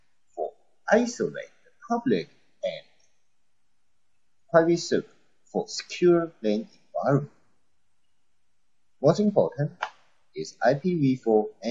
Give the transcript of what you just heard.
for isolate the public and private server for secure LAN environment. Most important is IPv4